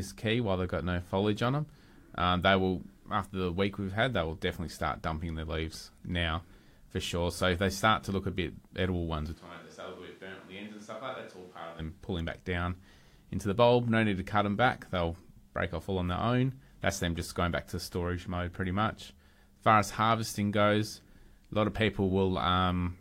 is key while they've got no foliage on them. Um, they will after the week we've had, they will definitely start dumping their leaves now for sure. So if they start to look a bit edible ones, we're talking about they start to look a bit burnt on the ends and stuff like that. That's all part of them pulling back down into the bulb. No need to cut them back; they'll break off all on their own. That's them just going back to storage mode pretty much. As far as harvesting goes, a lot of people will um,